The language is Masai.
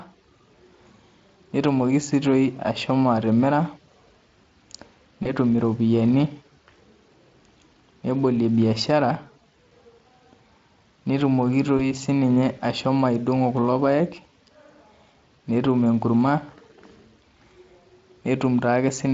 netumoki si ashomo aitimira netum iropiyani nebolie biashara netumoki si ashomo aidongo kulo paek netum enkurma netum siake